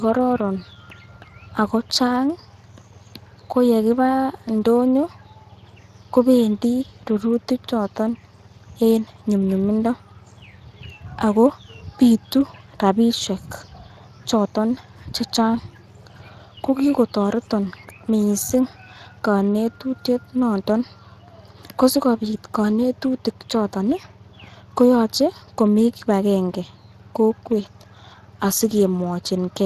kororon ago chang ii, ko ye kiba indonyo kobdeni rurutik choton en nyumnyumindo ago bitu rabishek choton che chang. Ko kigotoreton mising konetutiet noton. Ko sikobit konetutik choton ko yoche komi kipagenge kokwet asikemwochinge.